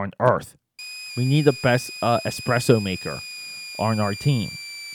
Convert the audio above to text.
earth. We need the best uh, espresso maker on our team.